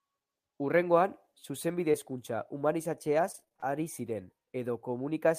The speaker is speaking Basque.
Hurrengoan, Zuzenbide-hezkuntza humanizatzeaz ari ziren, edo komunikazio